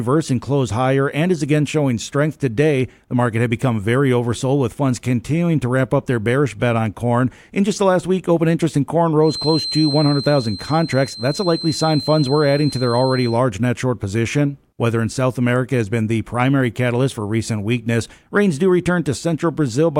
reverse and close higher and is again showing strength today. The market had become very oversold with funds continuing to ramp up their bearish bet on corn. In just the last week, open interest in corn rose close to 100,000 contracts. That's a likely sign funds were adding to their already large net short position. Weather in South America has been the primary catalyst for recent weakness. Rains do return to central Brazil by